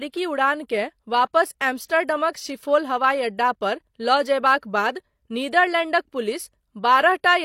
अमेरिकी उड़ानकेँ वापस एम्स्टर्डमक शिफोल हवाई अड्डा पर लऽ जयबाक बाद नीदरलैंडक पुलिस बारहटा